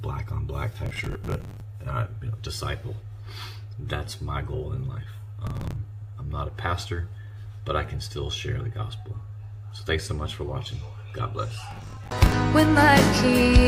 black on black type shirt, but you know, disciple. That's my goal in life. Um, I'm not a pastor, but I can still share the gospel. So thanks so much for watching. God bless. When life